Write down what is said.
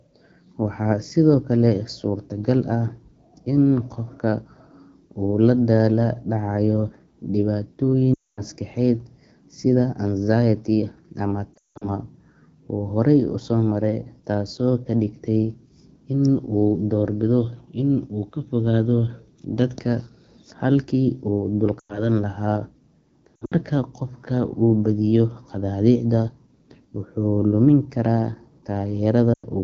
dheer oo ay la leedahay.